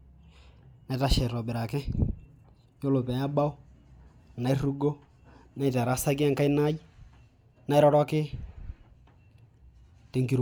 ,naitashe aitobiraki ore peebau nairugo naitarasaki enkaina aai nairoroki tenkirukoto